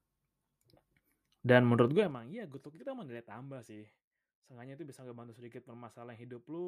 Dan menurut gue emang iya good looking itu emang nilai tambah sih. Seenggaknya itu bisa ngebantu sedikit permasalahan hidup